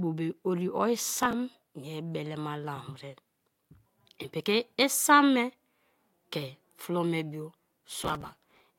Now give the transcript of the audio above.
ribo be orio sam mie bele ma lam wer ien piki isam me ke flo me bio suaba,